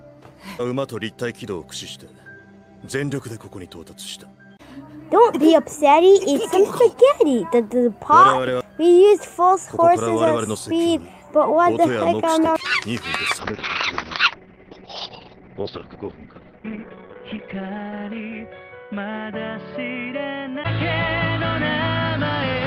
馬と立体軌道を駆使して全力でここに到達した Don't be upset, eat some spaghetti. The, the pot. We used false horses as speed, but what the heck? I'm not. おそらく5分か光まだ知れなけの名前